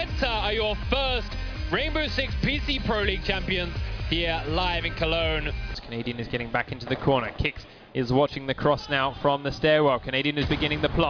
are your first Rainbow Six PC Pro League champions here live in Cologne. Canadian is getting back into the corner. Kicks is watching the cross now from the stairwell. Canadian is beginning the plot.